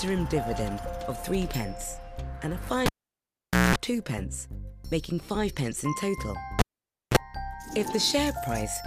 interim dividend of 3 pence and a final 2 pence, making 5 pence in total. If the share price